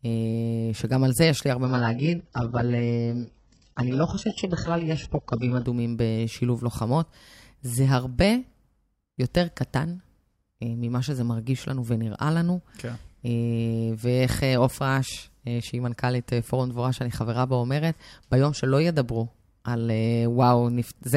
אה, שגם על זה יש לי הרבה מה להגיד, אבל אה, אני לא חושבת שבכלל יש פה קווים אדומים בשילוב לוחמות. זה הרבה יותר קטן אה, ממה שזה מרגיש לנו ונראה לנו. כן. ואיך עופרה אש, שהיא מנכ"לית פורום דבורה, שאני חברה בה, אומרת, ביום שלא ידברו על וואו, זה